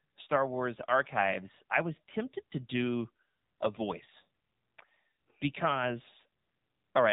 Star Wars Archives, I was tempted to do a voice because, all right,